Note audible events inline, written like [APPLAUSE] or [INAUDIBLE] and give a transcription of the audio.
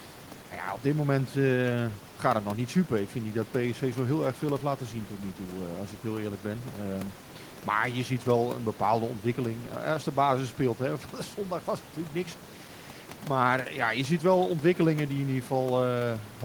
Nou ja, op dit moment eh, gaat het nog niet super. Ik vind niet dat PSV zo heel erg veel heeft laten zien tot nu toe, eh, als ik heel eerlijk ben. Ehm, maar je ziet wel een bepaalde ontwikkeling als de basis speelt. Hè. [LAUGHS] Zondag was natuurlijk niks. Maar ja, je ziet wel ontwikkelingen die in ieder geval eh,